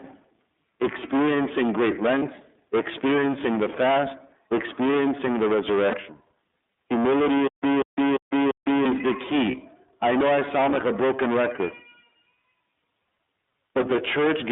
experiencing Great Lent, experiencing the fast, experiencing the resurrection. Humility is is the key. I know I sound like a broken record, but the church